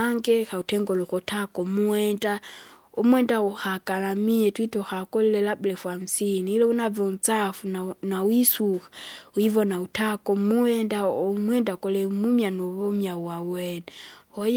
kunangika utengule ukutaka umwenda. Umwenda uhagalamie twita ukakule labda elfu hamsini ila unave unsafu nau- nawisuka, wivona utaku umwenda umwenda gulimumya nuvumye, wawende. Kwahiyo